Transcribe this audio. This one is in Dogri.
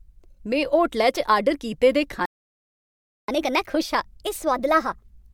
में होटलै च आर्डर कीते दे खाने कन्नै खुश हा। एह् सोआदला हा।